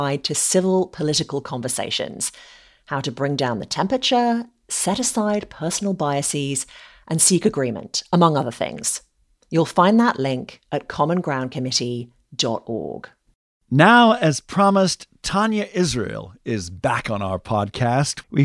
guide to civil political conversations how to bring down the temperature, set aside personal biases, and seek agreement, among other things. You'll find that link at commongroundcommittee.org. Now, as promised, Tania Israel is back on our podcast. We